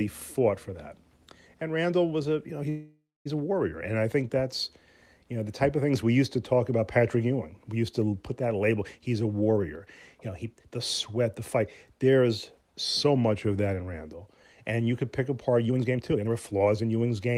fought for that. And Randle was a, you know, he's a warrior. And I think that's – you know, the type of things we used to talk about Patrick Ewing. We used to put that label. He's a warrior. You know, he the sweat, the fight. There's so much of that in Randle. And you could pick apart Ewing's game too. And there were flaws in Ewing's game